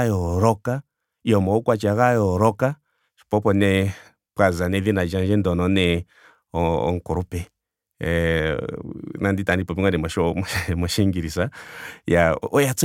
yooloka. yomaukwatya ga yooloka. po opo nee pwa za nedhina lyandje ndono nee omukulupe nande itandi li popi nee moshingilisa. Iyaa oya